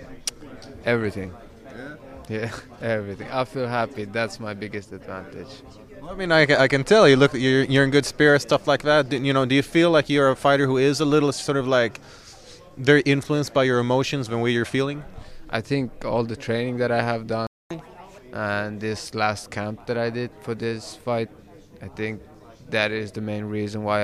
Everything. Yeah. Yeah. Everything. I feel happy. That's my biggest advantage. Well, I mean, I, I, can tell you. Look, you're, you're in good spirits, stuff like that. Do, you know, do you feel like you're a fighter who is a little sort of like very influenced by your emotions and way you're feeling? I think all the training that I have done and this last camp that I did for this fight, I think that is the main reason why